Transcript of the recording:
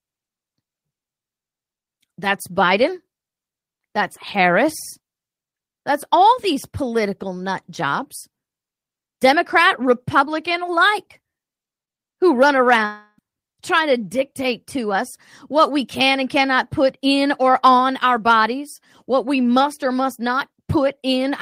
That's Biden. That's Harris. That's all these political nut jobs, Democrat, Republican alike, who run around trying to dictate to us what we can and cannot put in or on our bodies, what we must or must not put in